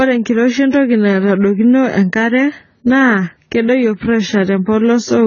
Ore enkiroshi entoki naitodoikino enkare naa kedoyio presha tempolos oo